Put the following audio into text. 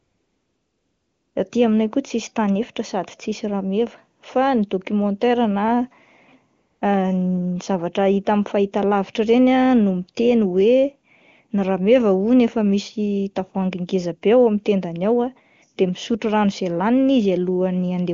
aty aminay koa tsisy tany efitra sady tsisy rameva fa ny documentaire na ny zavatra hita amin'ny fahitalavitra ireny ah no miteny hoe ny rameva hono efa misy tavoahangy ngeza be ao amin'ny tendany ao de misotro rano izay laniny izy alohany andeha